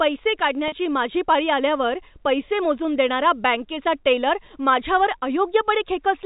पैसे काढण्याची माझी पाळी आल्यावर पैसे मोजून देणारा बँकेचा टेलर माझ्यावर अयोग्यपणे खेकसला